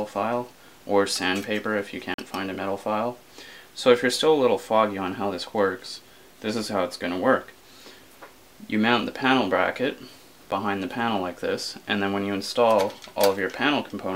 file or sandpaper if you can't find a metal file. So if you're still a little foggy on how this works, this is how it's going to work. You mount the panel bracket behind the panel like this, and then when you install all of your panel